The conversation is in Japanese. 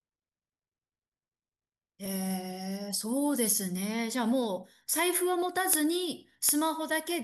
ええ、そうですね。じゃあもう、財布は持たずに、スマホだけ